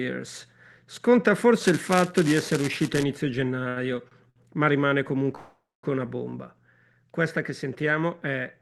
Algiers. Sconta forse il fatto di essere uscito a inizio gennaio, ma rimane comunque una bomba. Questa che sentiamo è